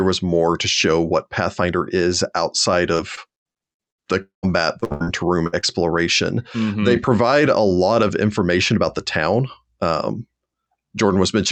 was more to show what Pathfinder is outside of the combat, the room to room exploration. Mm-hmm. They provide a lot of information about the town. Um, Jordan was mentioning